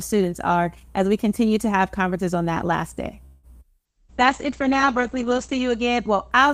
students are as we continue to have conferences on that last day. That's it for now, Berkeley. We'll see you again. Well, I'll